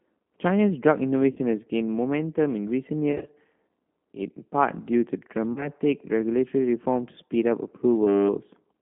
China's drug innovation has gained momentum in recent years in part due to dramatic regulatory reforms to speed up approvals